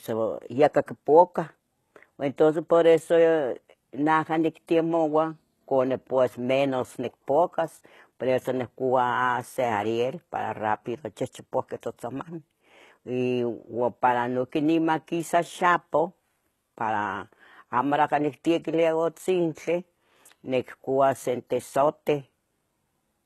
yaca icpoucah entonces por eso naha nictiemouah, quenicpouas menos nicpuacas, por eso niccua ace, ariel para rápido chihchipa tzotzomahmeh y uan para nohqui nima maquisa xapoh para amo miaca nictequilia utzintli niccua sente zote,